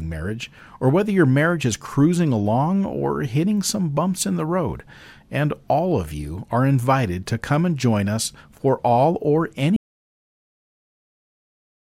marriage, or whether your marriage is cruising along or hitting some bumps in the road. And all of you are invited to come and join us for all or any